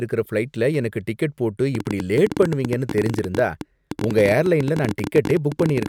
ஆகியிருக்குற ஃபிளைட்டுல எனக்கு டிக்கெட் போட்டு இப்படி லேட் பண்ணுவீங்கன்னு தெரிஞ்சிருந்தா உங்க ஏர்லைன்ல நான் டிக்கெட்டே புக் பண்ணியிருக்க